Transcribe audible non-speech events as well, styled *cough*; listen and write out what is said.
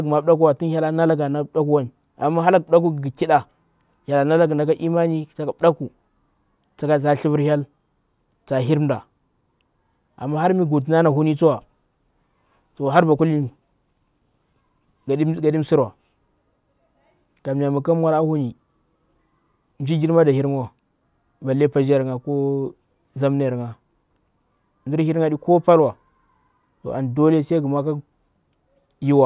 ma mbdaƙuwa tun hyel a nagha na mbdakwuwani, amma mihalage mbdakwu mighu kida hyel a nagha na mbdakwu. Ta tsthivir hyel ta hir mda. Amma mighu wuti naana huni tsuwa to harba kulini *hesitation* gadi msirwa kammya migha ka mwala a huni mmsjiir grima daɗa hir nga wa, balle batjiyar nga ka zamnayar nga. Mdir hirnga aɗi ko palwa to am dole sai guma yiwa.